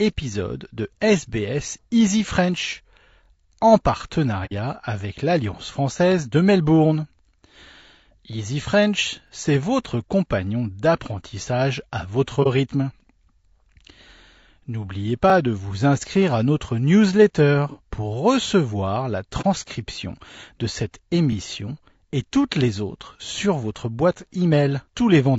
épisode de SBS Easy French en partenariat avec l'Alliance française de Melbourne. Easy French, c'est votre compagnon d'apprentissage à votre rythme. N'oubliez pas de vous inscrire à notre newsletter pour recevoir la transcription de cette émission et toutes les autres sur votre boîte email tous les